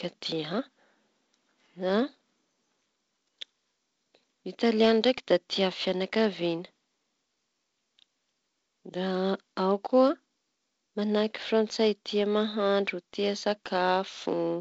ty a! Italiany ndraiky da tia fianakaviana da ao koa manahaky frantsay tia mahandro, tia sakafo.